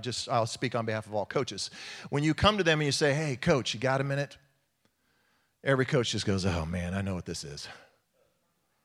just I'll speak on behalf of all coaches. When you come to them and you say, "Hey, coach, you got a minute?" Every coach just goes, "Oh man, I know what this is."